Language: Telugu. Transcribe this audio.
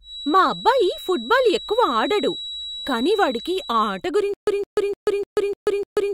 మా అబ్బాయి ఫుట్బాల్ ఎక్కువ ఆడడు, కానీ వాడికి ఆ ఆట గురించి